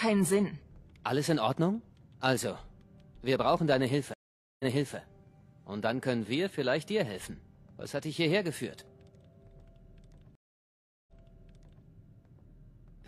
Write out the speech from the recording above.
keinen Sinn. Alles in Ordnung? Also, wir brauchen deine Hilfe. Und dann können wir vielleicht dir helfen. Was hat dich hierher geführt?